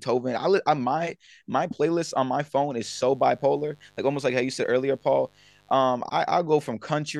beethoven I, I my my playlist on my phone is so bipolar like almost like how you said earlier paul um, I, I'll go from country.